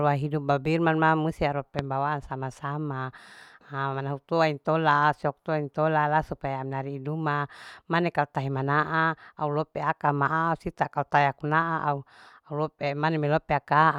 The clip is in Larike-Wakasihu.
hidup babirman ma musti aro pembawaan sama sama ha mana intua intola. sok tua intola la supaya amari iduma maneka kahemana'a au lo pea kama'a sita kau ta ku na'a au, au lope mani mani lope pea aka'a